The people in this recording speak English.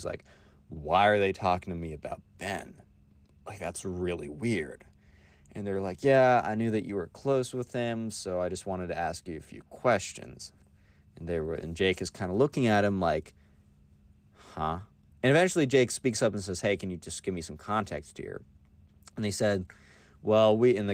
like why are they talking to me about Ben? like that's really weird. And they're like, yeah, I knew that you were close with him, so I just wanted to ask you a few questions. And they were, and Jake is kind of looking at him like, huh? And eventually Jake speaks up and says, hey, can you just give me some context here? And they said, well, we, and the